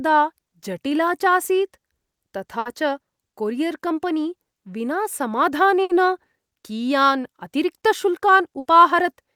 जटिला चासीत्, तथा च कोरियर्कम्पनी विना समाधानेन कियान् अतिरिक्तशुल्कान् उपाहरत्